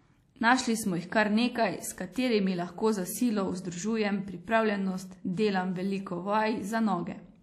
Našli smo jih kar nekaj, s katerimi lahko za silo vzdržujem pripravljenost, delam veliko vaj za noge.